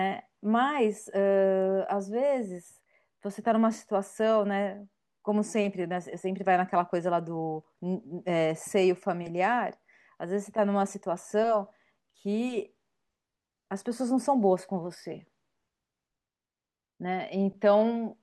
né? Mas, ãh, às vezes, você está numa situação, né? Como sempre, né? Sempre vai naquela coisa lá do hum, é, seio familiar. Às vezes você está numa situação que as pessoas não são boas com você, né? Então,